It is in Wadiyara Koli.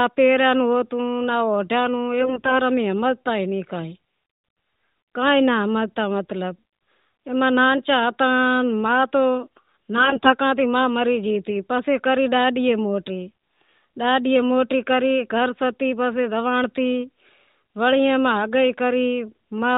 پہریاں روں ہتو ننکو اوڈہیاں روں ہتو نانجے ہتی ما ںمری گئی پسے ڈاڈی ہتی ڈاڈئے موٹی کرے پسے زوانڑ تھئ وری پسے ہگائی کری